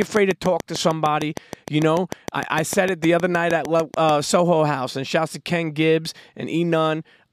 afraid to talk to somebody. You know, I, I said it the other night at uh, Soho House, and shouts to Ken Gibbs and E Nunn.